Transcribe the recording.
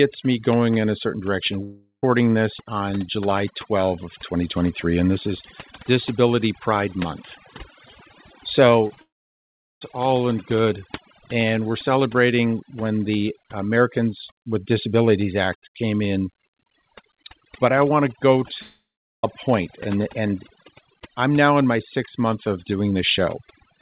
gets me going in a certain direction. recording this on July twelfth of 2023 and this is Disability Pride Month. So all and good and we're celebrating when the Americans with Disabilities Act came in. But I want to go to a point and and I'm now in my 6th month of doing this show.